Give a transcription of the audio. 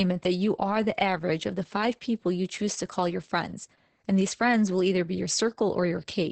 statement that you are the average of the five people you choose to call your friends, and these friends will either be your circle or your cage?